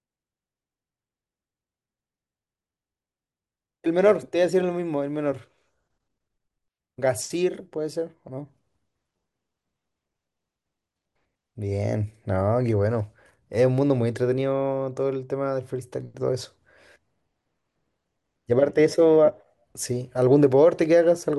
El menor, te voy a decir lo mismo, el menor. Gasir, ¿puede ser? ¿O no? Bien, no, qué bueno. Es un mundo muy entretenido todo el tema del freestyle y todo eso. Y aparte de eso, a- sí, ¿algún deporte que hagas, algo